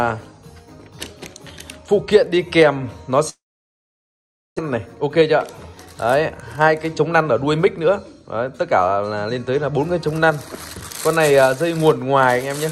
phụ kiện đi kèm nó sẽ lăn này ok chưa đấy hai cái chống lăn ở đuôi mic nữa đấy, tất cả là lên tới là bốn cái chống lăn con này à, dây nguồn ngoài anh em nhé